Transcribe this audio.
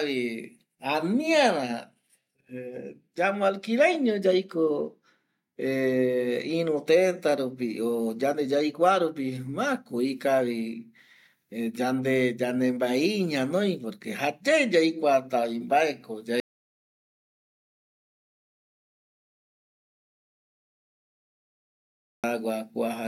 arasa mokoi eta payandepo pandepope mabere rako yayembongueta jokua arire rupi amovecepe oaja kua yande ndie jaema yande maendua ñai oaja guere maendua kua